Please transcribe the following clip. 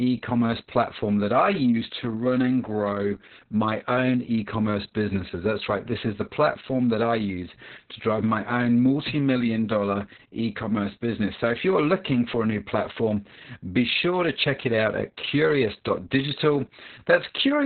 e commerce platform that I use to run and grow my own e commerce businesses. That's right, this is the platform that I use to drive my own multi million dollar e commerce business. So if you're looking for a new platform, be sure to check it out at kurious.digital. That's curious